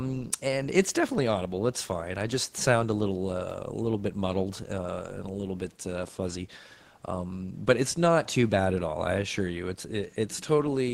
and it's definitely audible. It's fine. I just sound a little, uh, a little bit muddled uh, and a little bit uh, fuzzy. Um, but it's not too bad at all. I assure you, it's it, it's totally